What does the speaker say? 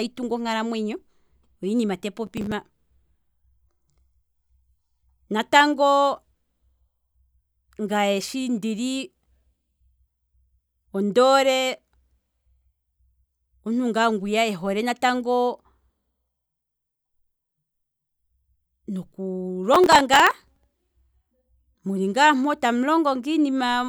tungu onkalamwenyo oyo iinima tandi popi mpaa, natango ngaye shi ndili, ondoole omuntungaa ngwiya ehole natango, noku longa ngaa, muli ngaa mpo tamu longo iinima, noku